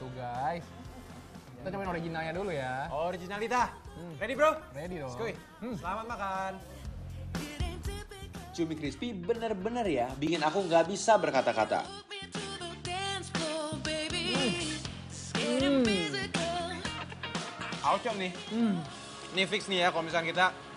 tuh, guys. Kita cobain originalnya dulu ya. Originalita. Hmm. Ready, bro? Ready dong. Skui. Hmm. Selamat makan. Cumi crispy bener-bener ya, bikin aku nggak bisa berkata-kata. Hmm. Hmm. Aucom nih. Hmm. Ini fix nih ya kalau misalnya kita